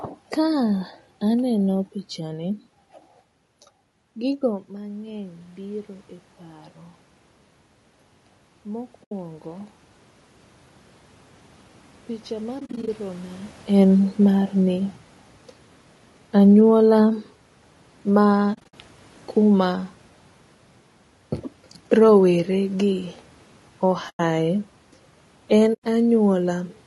Ka aneno pichani, gigo mang'eny biro e paro. Mokuongo picha mabirona en mar ni anyuola ma kuma rowere gi ohae. En anyuola